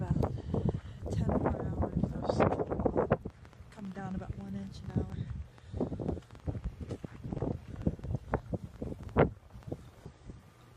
about 10 more hours of snow. Come down about one inch an hour.